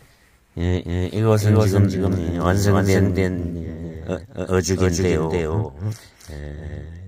에, 예, 이것은 지금 음, 예, 완성된 어, 어죽인데요.